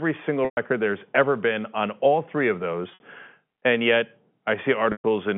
single record there's ever been on all three of those. And yet, I see articles in